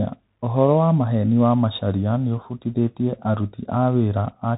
ũhoro wa maheni wa Macharia nĩũbutithĩtie aruti a wĩra a